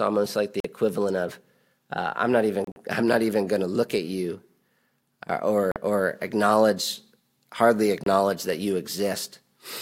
almost like the equivalent of, uh, I'm not even, I'm not even going to look at you uh, or, or acknowledge, hardly acknowledge that you exist.